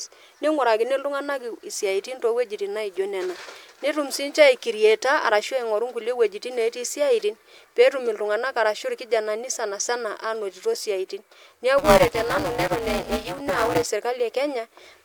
neingurakini ltunganak siatinte wejitin naijonnena, netum sii aiockrieta arashu aing'oru kule weijtin natii siatin peetum ltunganak arashu irkijanani sanisna anotito siaitin, neaku ore te nanu neton eyeu naa ore sirkali e kenya